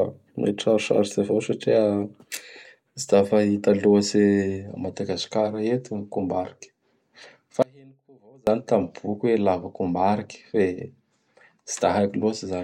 mety sarosarotsy avao satria tsy da fahta loatsy a Madagasikara eto ny kombariky. Fa izany tamin'ny boky hoe Lavakombariky fe tsy da haiko loatsy izany